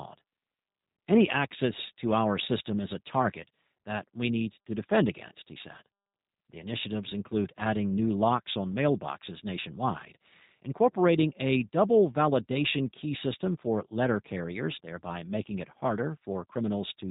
Any access to our system is a target that we need to defend against, he said. The initiatives include adding new locks on mailboxes nationwide, incorporating a double validation key system for letter carriers, thereby making it harder for criminals to